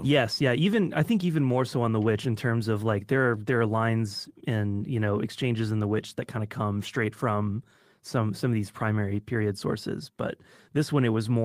Yes, yeah. Even I think even more so on The Witch in terms of like there are there are lines and you know exchanges in The Witch that kind of come straight from some some of these primary period sources. But this one, it was more